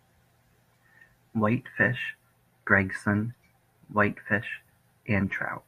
Whitefish, Gregson, whitefish and trout.